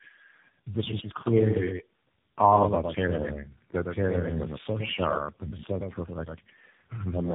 this was clearly all about tailoring. The tailoring was so sharp and so perfect on the